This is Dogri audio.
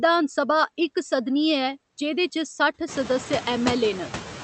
विधान सभा इकसदनीय ऐ जेह्‌‌‌दे च सट्ठ सदस्य ऐम्म.ऐल्ल.ए न।